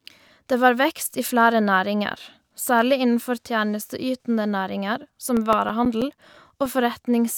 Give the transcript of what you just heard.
Det var vekst i flere næringer, særlig innenfor tjenesteytende næringer som varehandel og forretningsmessig